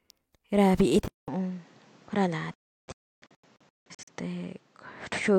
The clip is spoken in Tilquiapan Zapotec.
grabid no wraladi este